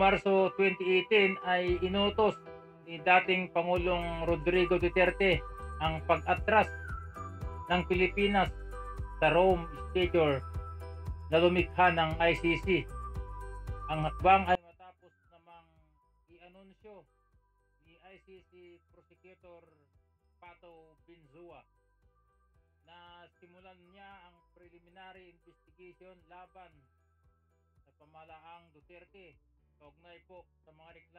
Marso 2018 ay inutos ni dating Pangulong Rodrigo Duterte ang pag-atras ng Pilipinas sa Rome Stature na lumikha ng ICC. Ang hakbang ay matapos namang i-anunsyo ni ICC Prosecutor Pato Binzua na simulan niya ang preliminary investigation laban sa pamalaang Duterte Kaugnay po sa mga